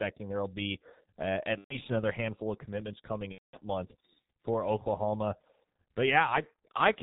expecting there will be uh, at least another handful of commitments coming that month for Oklahoma. But yeah, I I